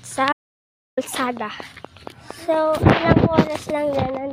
sa kalsada. So, ilang oras lang yan,